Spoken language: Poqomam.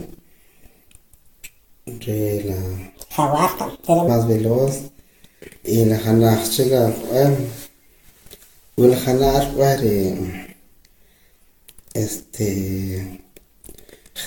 re' la jaguar qa re' re' la más veloz y la janaj cha qab'eh wila janaj ar b'eh re' este